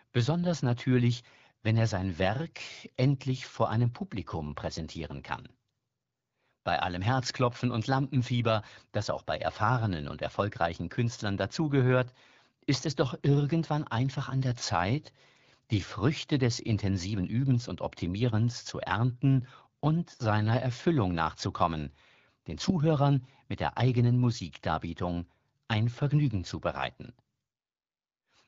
besonders natürlich, wenn er sein Werk endlich vor einem Publikum präsentieren kann. Bei allem Herzklopfen und Lampenfieber, das auch bei erfahrenen und erfolgreichen Künstlern dazugehört, ist es doch irgendwann einfach an der Zeit, die Früchte des intensiven Übens und Optimierens zu ernten und seiner Erfüllung nachzukommen, den Zuhörern mit der eigenen Musikdarbietung ein Vergnügen zu bereiten.